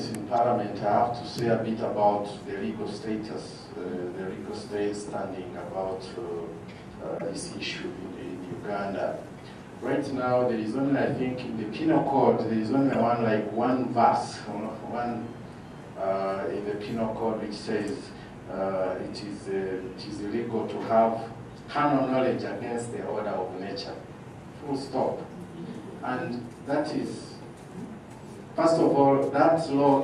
in Parliament, I have to say a bit about the legal status, uh, the legal state standing about uh, uh, this issue in, in, Uganda. Right now, there is only, I think, in the penal code, there is only one, like one verse, one uh, in the penal code which says uh, it is uh, it is illegal to have carnal knowledge against the order of nature. Full stop. And that is First of all, that law